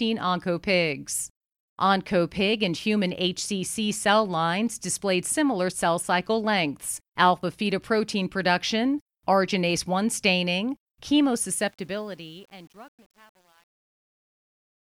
oncopigs. OncoPig and human HCC cell lines displayed similar cell cycle lengths, alpha fetoprotein production, arginase 1 staining, chemosusceptibility, and drug metabolizing enzyme expression.